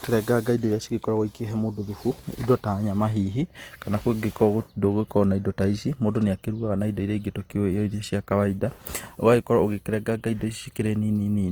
agĩkĩrenganga indo iria cigĩkoragwo ikĩhe mũndũ thubu indo ta nyama hihi, kana kũngĩgĩkorwo ndũgũkorwo na indo ta ici mũndũ nĩ akĩrugaga na indo iria ingĩ tũkĩũĩ o iria cia kawainda. Ũgakorwo ũgĩkĩrenganga indo ici cikĩrĩ nini nini